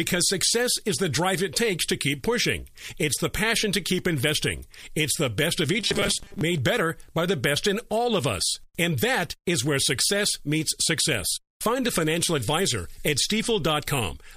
Because success is the drive it takes to keep pushing. It's the passion to keep investing. It's the best of each of us made better by the best in all of us. And that is where success meets success. Find a financial advisor at stifel.com.